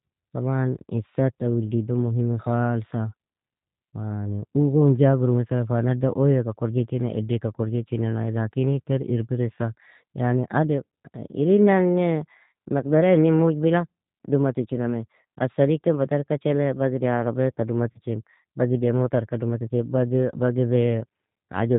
taban isata wildi do muhimi khalsa. Yani ugon jagru mesalana fa nadda oeyeaka korjechina, eddeaka korjechinana lakini ter irbiresa. Yani adem_irinnane magdera inin mujbila duma tichiname, asari ken batarkachale bagide arabaieak duma tichin, bagide motarka duma tichin, bagidee ajola